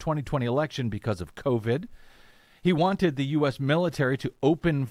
2020 election because of COVID. He wanted the U.S. military to open